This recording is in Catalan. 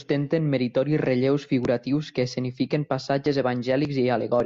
ostenten meritoris relleus figuratius que escenifiquen passatges evangèlics i